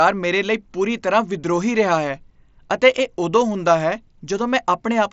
ਮੇਰੇ ਲਈ ਪੂਰੀ ਤਰ੍ਹਾਂ ਵਿਦਰੋਹੀ ਰਿਹਾ ਹੈ ਅਤੇ ਇਹ ਉਦੋਂ ਹੁੰਦਾ ਹੈ ਜਦੋਂ ਮੈਂ ਆਪਣੇ ਆਪ